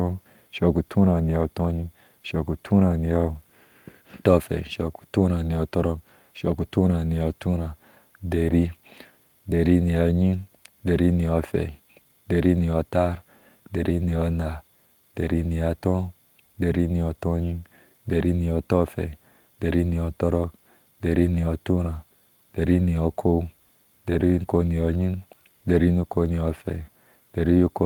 atɔɔ shukutura niyɔɔ tɔ́nyiŋ, shukurura niyɔɔ tɔra shukurúra niyɔɔ torok shukutura niyɔɔ tura udri udari miyɔɔ nyioŋ u dari niyɔɔ afei, dari ni yɔɔ atar dari niyɔɔ ana, dari niyɔɔ ana dari atɔɔ dari niyɔɔ tɔnyiŋan niyɔ tufei, dari niyɔɔ tɔrɔk, dari niyɔɔ tira dari niyŋ ukow, dari ukow niyŋ nyiŋ, dari ukow niyŋ afed, dari